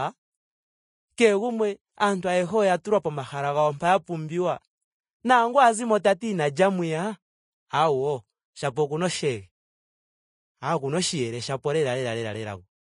Kehe gumwe. aantu ayehe oya tulwa pomahala gawo mpa ya pumbiwa. Naangu a zimo tati okwa zimo inaalya mwiya awoo shampa okuna oshege. aawe shapo okuna oshiyele lelalalela ngu.